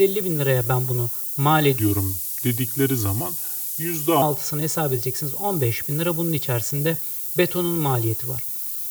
bin liraya ben bunu mal ediyorum dedikleri zaman yüzde altısını hesap edeceksiniz. 15 bin lira bunun içerisinde betonun maliyeti var.